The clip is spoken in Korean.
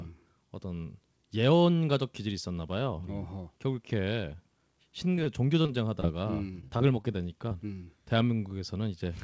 음. 어떤 예언가적 기질이 있었나 봐요. 결국 에신게 종교 전쟁 하다가 음. 닭을 먹게 되니까 대한민국에서는 이제